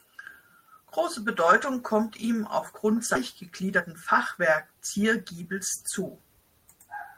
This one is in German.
Große Bedeutung kommt ihm aufgrund reich gegliederten Fachwerk-Ziergiebels zu.